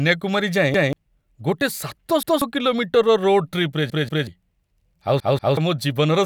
କନ୍ୟାକୁମାରୀ ଯାଏଁ ଗୋଟେ ସାତଶହ କିଲୋମିଟରର ରୋଡ଼୍ ଟ୍ରିପ୍‌ରେ ଯାଇଥିଲି, ଆଉ ସେଇଟା ମୋ' ଜୀବନର